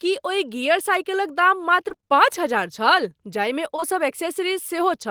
की ओहि गियर साइकिलक दाम मात्र पाँच हजार छल जाहिमे ओसब एक्सेसरीज सेहो